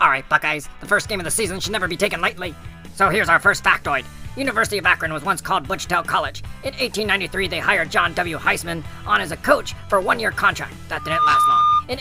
Alright, Buckeyes, the first game of the season should never be taken lightly. So here's our first factoid. University of Akron was once called Buchtel College. In 1893, they hired John W. Heisman on as a coach for a one-year contract. That didn't last long. In